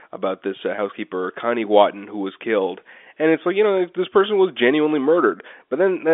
about this uh, housekeeper, Connie Watton, who was killed and it's like you know this person was genuinely murdered. But then uh,